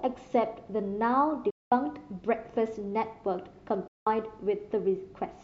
except the now defunct Breakfast Network complied with the request